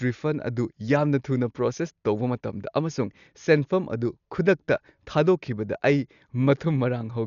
refund ꯑꯗꯨ ꯌꯥꯝꯅ ꯊꯨꯅ ꯄ꯭ꯔꯣꯁꯦꯁ ꯇꯧꯕ ꯃꯇꯝꯗ, ꯑꯃꯁꯨꯡ ꯁꯦꯟꯐꯝ ꯑꯗꯨ ꯈꯨꯗꯛꯇ ꯊꯥꯗꯣꯛꯈꯤꯕꯗ ꯑꯩ ꯃꯊꯨꯝ-ꯃꯔꯥꯡ